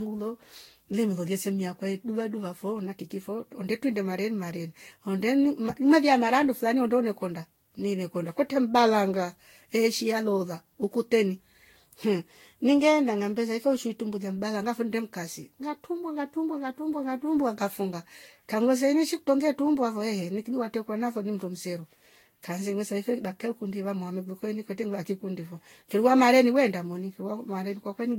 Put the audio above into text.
lo ngileme lolye se mmi ekuduva duva fo na kiki fo, onde truinde mareni mareni onde nimevyaa mara handu flani onde une konda niive konda kwetre mbalanga neeshi aleoola ukuteni, iningeenda ngambesa ife uishi itrumbulia mbala fonnde mkasi ngatrumbwa. ngatrumbwa. ngatrumbwa ngafunga kangivesa ini shi kutro ngetrumbwa fo ehe niiki watrekwa nafe nimndu msero kaansa invesa ife dakika yi ukundi iva kwetre ngilachi kundi fo mfiri wa maareni weenda moni